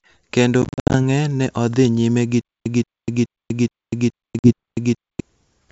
kendo bang�e ne odhi nyime